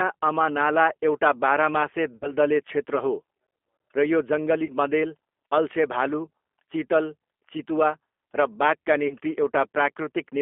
अमा नाला एउटा बाह्रमासे दलदले क्षेत्र हो र यो जङ्गली बँदेल, अल्छे भालु, चितल, चितुवा र बाघका निम्ति एउटा प्राकृतिक